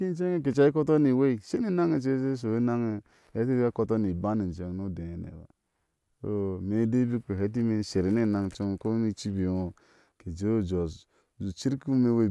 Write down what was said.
incene hena ke cai ikotɔ ni iwei ashe ni enaŋ ince e she shɔ enaŋe, hɛti a jeaa. kɔtɔɔ ni iban inceŋe ni odé hana ba. so ime dei biku u hɛti ime isher ni enaŋ com hum komi icibi iŋo ke jeu ujos jeu cirki hime u